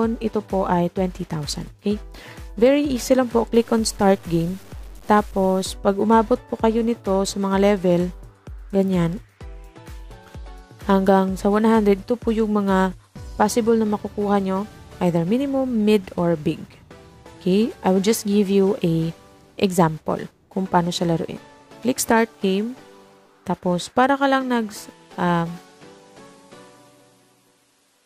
yun. Ito po ay 20,000. Okay? Very easy lang po, click on start game. Tapos, pag umabot po kayo nito sa mga level, ganyan, hanggang sa 100, ito po yung mga possible na makukuha nyo, either minimum, mid, or big. Okay, I will just give you a example kung paano siya laruin. Click start game, tapos para ka lang nag, uh, ah,